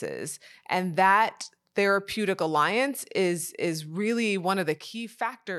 and that therapeutic alliance is is really one of the key factors